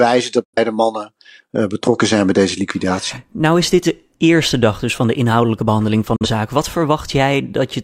wijzen dat beide mannen eh, betrokken zijn bij deze liquidatie. Nou is dit de eerste dag dus van de inhoudelijke behandeling van zaak. Wat verwacht jij dat je